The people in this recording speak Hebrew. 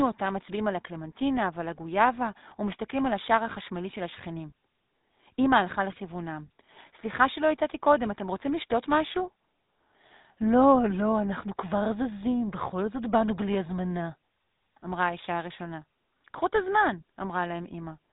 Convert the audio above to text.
אותם מצביעים על הקלמנטינה ועל הגויאבה ומסתכלים על השער החשמלי של השכנים. אמא הלכה לכיוונם. סליחה שלא הצעתי קודם, אתם רוצים לשתות משהו? לא, לא, אנחנו כבר זזים, בכל זאת באנו בלי הזמנה, אמרה האישה הראשונה. קחו את הזמן, אמרה להם אמא.